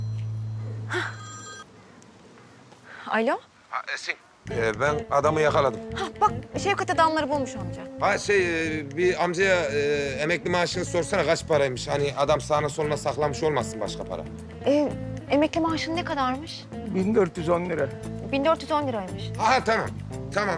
Alo? Ha, Esin. Ee, ben adamı yakaladım. Ha bak Şevkat adamları bulmuş amca. Ha şey e, bir amcaya e, emekli maaşını sorsana kaç paraymış. Hani adam sağına soluna saklamış olmasın başka para. Ee, emekli maaşın ne kadarmış? 1410 lira. 1410 liraymış. Aha tamam. Tamam